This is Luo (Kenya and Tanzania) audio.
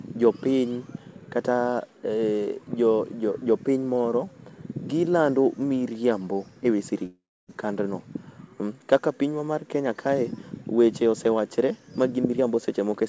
jopiny kata jopiny moro lando miriambo e wi sirikandno. Kaka pinywa mar Kenya kae, weche osewachre magin miriambo seche moko e